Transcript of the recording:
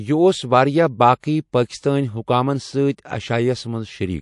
یہِ اوس واریٛاہ باقٕی پاکستٲنی حکامَن سۭتۍ عشائیَس منٛز شٔریٖک۔